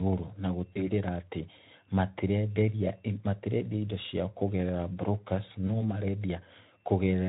ĩigũrũ. Na gũtigĩrĩra atĩ, matirenderia indo ciao kũgerera brokers, no marendia kũgerera